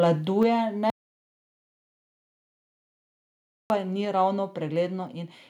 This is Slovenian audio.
Prevladuje ne ni ravno pregledno in